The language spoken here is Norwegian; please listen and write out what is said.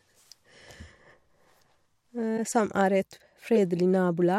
Som er et fredelig nabolag.